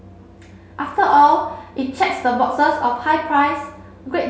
after all it checks the boxes of high price great